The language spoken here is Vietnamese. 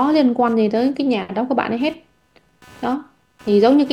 liên quan gì tới cái nhà đó của bạn ấy hết đó thì giống như cái